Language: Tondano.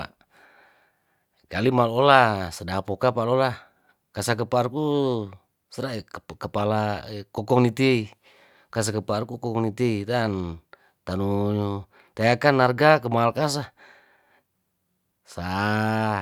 kalimaola sedap poka palola kasa kepaarku sera' kepa kepala kokoniti kepaar kokokniti tan kase kepaarku kokogniti tan tano teakan harga kemahal kasa sa